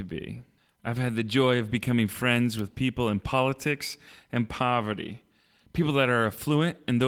be. I've had the joy of becoming friends with people in politics and poverty, people that are affluent and